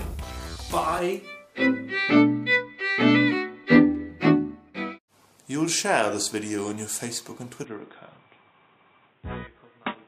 Bye! You'll share this video on your Facebook and Twitter account.